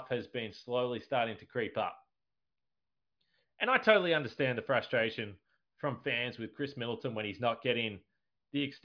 has been slowly starting to creep up. And I totally understand the frustration from fans with Khris Middleton when he's not getting the